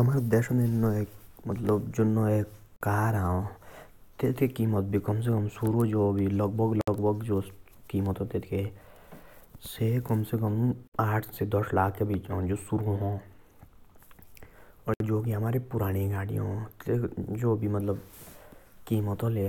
अमेरिक देस दे कार आं तेतके कीमत। दस लाख से शूरु ह । जो पुरानी ह तेतके